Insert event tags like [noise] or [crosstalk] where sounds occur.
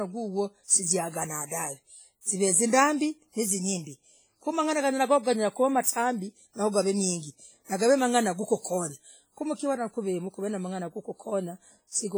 gugwoh. siziaganah dahv [hesitation] ziv [hesitation] zindimbiiii. ziv [hesitation] zindimbiiii. komang'ana gogo, kinyalah. mtambii noo. gavemanyimbii, nagaveee. mang'ana gekukonyaah, kumkivalah nakuvemm, kuvenamang'ana gekukonyaah.